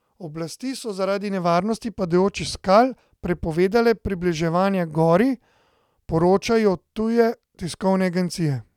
Oblasti so zaradi nevarnosti padajočih skal prepovedale približevanje gori, poročajo tuje tiskovne agencije.